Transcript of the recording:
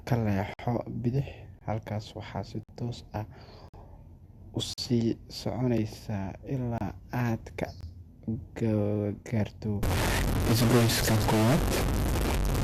ka leexo bidix. Halkaas waxaad si toos ah u sii soconaysaa ilaa aad ka gaarto isgoyska koowaad,